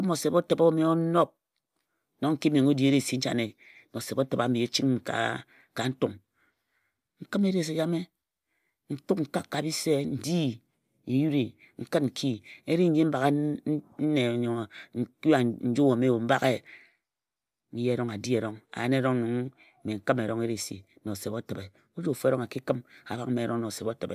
otibhe ome o nob nong n ki menghe o di eresi nchane. Osep otibhe abhe o ching m ka ntung N kim eresi e jame n tuk n kak ka bise n di n yuri. N kin n ki. E ri nji nne nyo nkua nju omen bak ye, ye erong a yen erong mme n kim erong eresi na osep otibhe. Ojofu erong a ki kǝm abhak m erong na osep otibhen